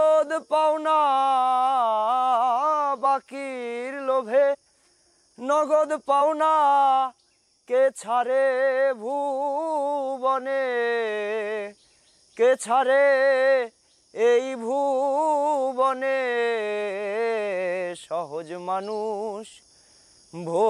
পাওনা বাকির লোভে নগদ পাওনা কে ছাড়ে ভুবনে কে ছাড়ে এই ভুবনে সহজ মানুষ